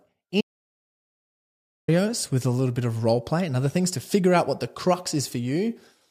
scenarios with a little bit of role play and other things to figure out what the crux is for you